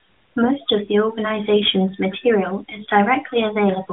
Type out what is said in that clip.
Most of the organization's material is directly available